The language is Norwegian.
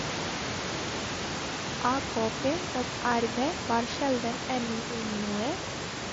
AKP og RV var sjelden enig om noe.